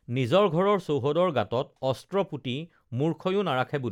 নিজৰ ঘৰৰ চৌহদৰ গাঁতত অস্ত্ৰ পুতি মুৰ্খয়ো নাৰাখে